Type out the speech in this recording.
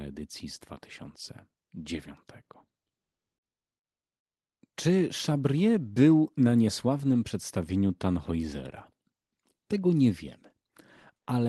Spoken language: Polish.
reedycji z 2009. Czy Chabrier był na niesławnym przedstawieniu Tannhäusera? Tego nie wiemy, ale